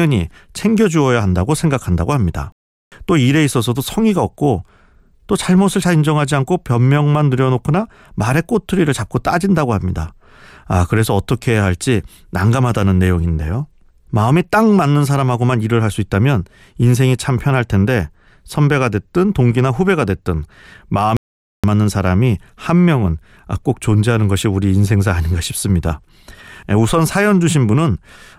당연히 챙겨주어야 한다고 생각한다고 합니다. 또 일에 있어서도 성의가 없고 또 잘못을 잘 인정하지 않고 변명만 늘여놓거나 말의 꼬투리를 잡고 따진다고 합니다. 아, 그래서 어떻게 해야 할지 난감하다는 내용인데요. 마음이 딱 맞는 사람하고만 일을 할 수 있다면 인생이 참 편할 텐데 선배가 됐든 동기나 후배가 됐든 마음이 맞는 사람이 한 명은 아, 꼭 존재하는 것이 우리 인생사 아닌가 싶습니다. 예, 우선 사연 주신 분은